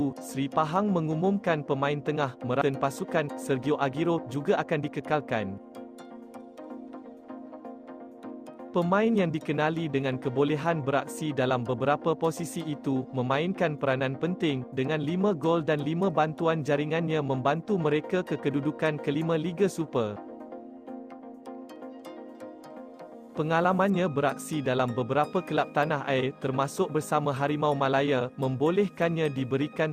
Sri Pahang mengumumkan pemain tengah merangkap kapten pasukan Sergio Aguero juga akan dikekalkan. Pemain yang dikenali dengan kebolehan beraksi dalam beberapa posisi itu memainkan peranan penting dengan 5 gol dan 5 bantuan jaringannya membantu mereka ke kedudukan kelima Liga Super. pengalamannya beraksi dalam beberapa kelab tanah air termasuk bersama Harimau Malaya membolehkannya diberikan